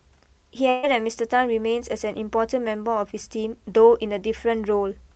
he added that Mister Tan remains an important member of his team though in a different role